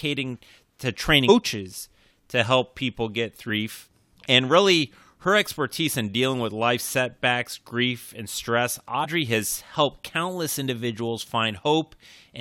dedicating to training coaches to help people get through grief. And really, her expertise in dealing with life setbacks, grief, and stress, Audrey has helped countless individuals find hope